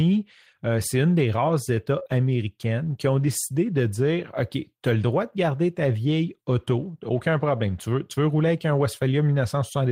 euh, c'est une des rares États américaines qui ont décidé de dire OK, tu as le droit de garder ta vieille auto, aucun problème. Tu veux, rouler avec un Westphalia 1966,